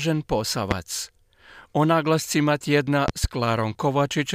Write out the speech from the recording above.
Posavac. O naglascima tjedna s Klarom Kovačić